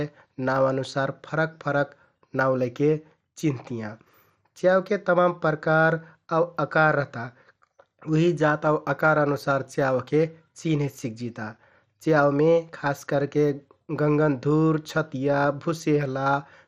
नाउँ अनुसार फरक फरक नाउँ लैके चिन्हतियाँ । च्याउके तमाम प्रकार आउ अकार रहता । उहि जात आउ अकार अनुसार च्याउ ओहके चिन्हे सिकजिता । च्याउमे खास करके गंगनधुर, छतिया, भुसेहला,